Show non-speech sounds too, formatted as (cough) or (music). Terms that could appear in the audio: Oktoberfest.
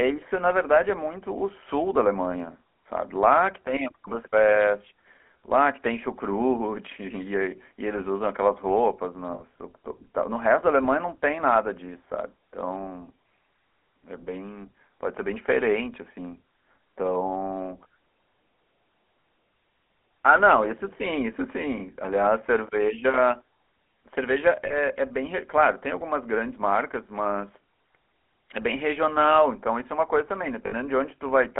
é isso, na verdade, é muito o sul da Alemanha, sabe? Lá que tem Oktoberfest, lá que tem chucrute, (laughs) e, e eles usam aquelas roupas nas, octo- tá- no resto da Alemanha não tem nada disso, sabe? Então, é bem, pode ser bem diferente, assim. Então, ah, não, isso sim, isso sim. Aliás, cerveja, cerveja é, é bem, re- claro, tem algumas grandes marcas, mas é bem regional, então isso é uma coisa também, dependendo de onde tu vai